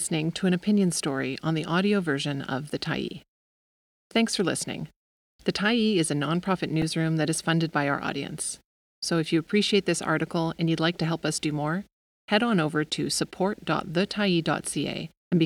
listening to an opinion story on the audio version of The Tyee. Thanks for listening. The Tyee is a nonprofit newsroom that is funded by our audience. So if you appreciate this article and you'd like to help us do more, head on over to support.thetyee.ca and